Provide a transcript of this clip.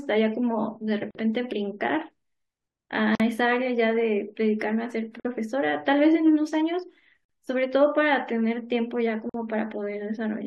gustaría como de repente brincar a esa área ya de dedicarme a ser profesora, tal vez en unos años, sobre todo para tener tiempo ya como para poder desarrollar